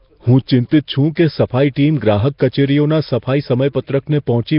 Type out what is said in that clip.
હું ચિંતિત છું કે સફાઈ ટીમ ગ્રાહક કચેરીઓના સફાઈ સમયપત્રકને પહોંચી